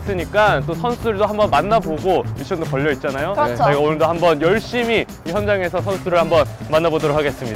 왔으니까 또 선수들도 한번 만나보고 미션도 걸려 있잖아요 그렇죠. 네, 저희가 오늘도 한번 열심히 이 현장에서 선수를 한번 만나보도록 하겠습니다